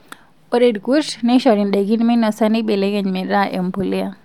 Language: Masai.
Ore irkurt neishori ndaikin meinosa neibelekeny metaa empuliya.